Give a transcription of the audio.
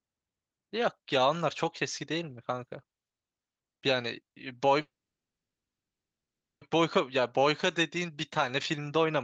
Yok ya onlar çok eski değil mi kanka? Yani e, boy boyka ya boyka dediğin bir tane filmde